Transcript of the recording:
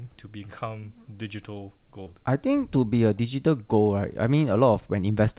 to become digital gold? I think to be a digital gold, right? I mean a lot of when investor